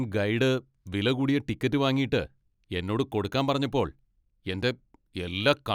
guide വിലകൂടിയ ticket വാങ്ങിയിട്ട് എന്നോട് കൊടുക്കാൻ പറഞ്ഞപ്പോൾ എൻ്റെ എല്ലാ